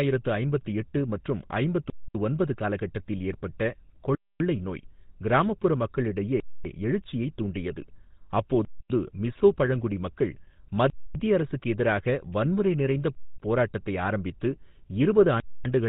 தொள்ளாயிரத்து ஐம்பத்து எட்டு மற்றும் ஐம்பத்து ஒன்பது காலகட்டத்தில் ஏற்பட்ட கொள்ளை நோய் கிராமப்புற மக்களிடையே எழுச்சியைத் தூண்டியது, அப்போது மிஸோ பழங்குடி மக்கள் மத்திய அரசுக்கு எதிராக வன்முறை நிறைந்த போராட்டத்தை ஆரம்பித்து இருபது